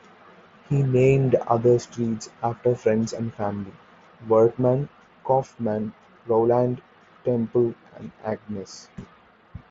He named other streets after friends and family: Workman, Kauffman, Rowland, Temple and Agnes.